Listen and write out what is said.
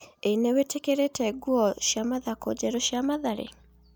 (Mohoro) ĩ nĩ wĩ tĩ kĩ rĩ te nguo cia mathako njerũ cia Mathare?